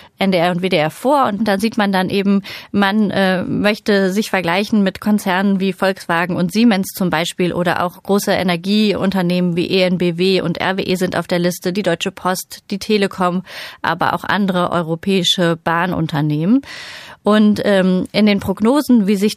NDR und WDR vor. Und da sieht man dann eben, man äh, möchte sich vergleichen mit Konzernen wie Volkswagen und Siemens zum Beispiel oder auch große Energieunternehmen wie ENBW und RWE sind auf der Liste, die Deutsche Post, die Telekom, aber auch andere europäische Bahnunternehmen. Und ähm, in den Prognosen, wie sich